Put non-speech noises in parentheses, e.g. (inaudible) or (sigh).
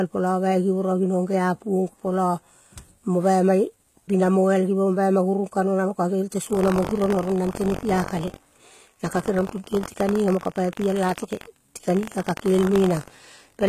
pola bai givora ginong gea puong gopola. Mo baima pina moial givong bai ma gurung kano nano kagel tesona. Mo giro noa rong nan tene pia kale. Naka keriong ping kelti kaniga mo ka pai pial ati (unintelligible) ti kaninga ka kelme nang.